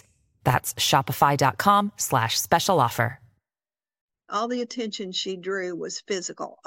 That's shopify.com slash special offer. All the attention she drew was physical.